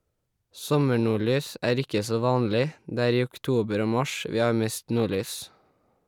Sommernordlys er ikke så vanlig , det er i oktober og mars vi har mest nordlys.